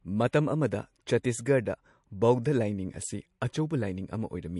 ꯃꯇꯝ ꯑꯃꯗ ꯆꯠꯇꯤꯁꯒꯔꯗ ꯕꯧꯙ ꯂꯥꯏꯅꯤꯡ ꯑꯁꯤ ꯑꯆꯧꯕ ꯂꯥꯏꯅꯤꯡ ꯑꯃ ꯑꯣꯏꯔꯝꯃꯤ꯫